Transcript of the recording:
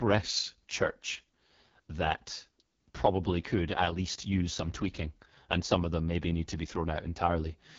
express church that probably could at least use some tweaking, and some of them maybe need to be thrown out entirely.